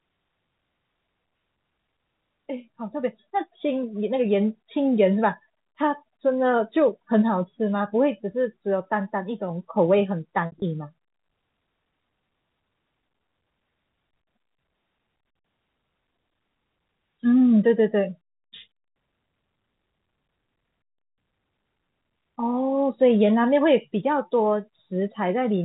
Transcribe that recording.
哎，好特别。那青那个盐青盐是吧？它真的就很好吃吗？不会只是只有单单一种口味很单一吗？嗯，对对对。哦，所以盐拉面会比较多食材在里